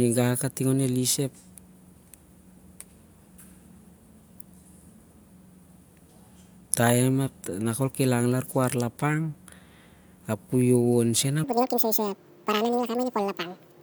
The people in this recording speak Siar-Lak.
anigau kating onep bakbak inep taem sen ap, ol kimsoi ep baran na aning lakam machiep pol lalapang.